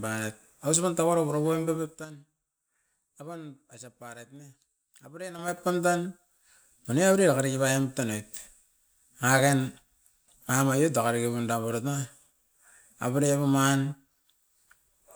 baiet, ausipam tauara oro boim davit tan. Apan aisap parait ne avere nangat pandan ane avere akadiki baim tanoit. Nanga kain ai maiot dake dake punda moiroit na avere apaup man